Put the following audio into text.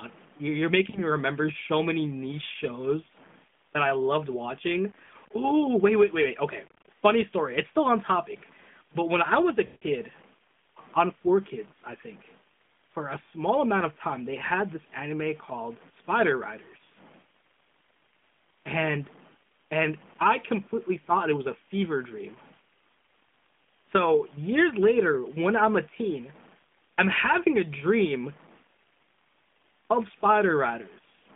you- are making remember so many niche shows that I loved watching. Ooh, wait, wait, wait, wait. Okay, funny story. It's still on topic, but when I was a kid on Four Kids, I think for a small amount of time they had this anime called Spider Riders, and and I completely thought it was a fever dream. So years later, when I'm a teen, I'm having a dream of Spider Riders.